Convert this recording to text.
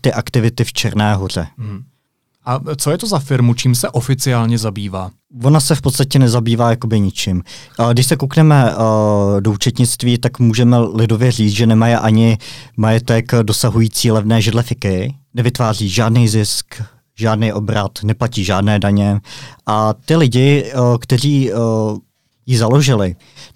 ty aktivity v Černé hoře. Hmm. A co je to za firmu, čím se oficiálně zabývá? Ona se v podstatě nezabývá jakoby ničím. Když se koukneme eh, do účetnictví, tak můžeme lidově říct, že nemají ani majetek dosahující levné židlefiky, nevytváří žádný zisk, žádný obrat, neplatí žádné daně. A ty lidi, eh, kteří eh, ji založili,